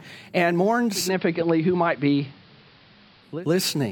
and more significantly, who might be listening.